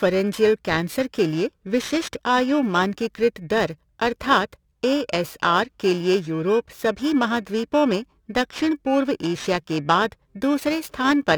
oropharyngeal cancer के लिए विशिष्ट आयु मानकीकृत दर अर्थात् ए एस आर के लिए यूरोप सभी महाद्वीपों में दक्षिण पूर्व एशिया के बाद दूसरे स्थान पर